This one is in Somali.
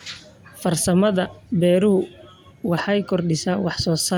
Farsamada beeruhu waxay kordhisaa wax soo